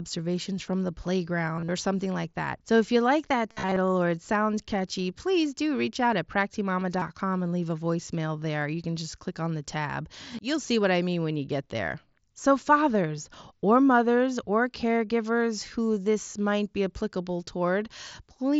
Observations from the Playground or something like that. So if you like that title or it sounds catchy, please do reach out at practimama.com and leave a voicemail there. You can just click on the tab. You'll see what I mean when you get there. So, fathers or mothers or caregivers who this might be applicable toward,